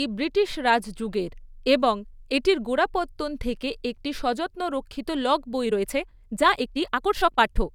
British Raj যুগের এবং এটির গোড়াপত্তন থেকে একটি সযত্নরক্ষিত লগ বই রয়েছে, যা একটি আকর্ষক পাঠ্য।